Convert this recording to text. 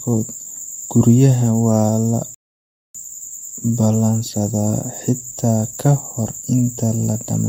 guryaha waa la ballansadaa xitaa ka hor intaan la